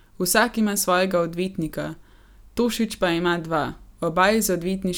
Vsak ima svojega odvetnika, Tošić pa ima dva, oba iz Odvetniške